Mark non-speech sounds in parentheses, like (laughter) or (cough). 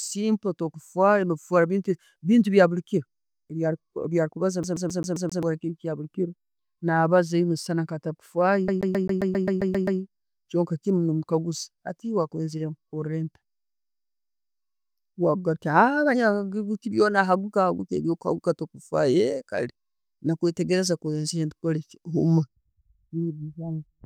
simple, tokufwayo no'kufwayo, bintu byabulikiro. Ebyakubaza no'bifora bintu byabulikiro. Nabaaza eiwe noisana nka'atakufaayo kyonka kimu no'mukaguuza hati wakwenzere nkukore nta (unintelligible) na hagukaguka, ebyo kuhagukaguka tokubifaaho no'kwetegereza.